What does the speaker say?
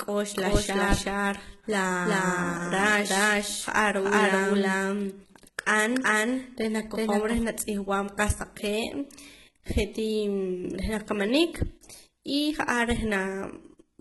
k'ox la xaar laa rax ja'ar wula q'an reh nakojom reh natz'ihb'aam qa'sa taqee' je'tiim reh la kamanik y ja'ar reh naa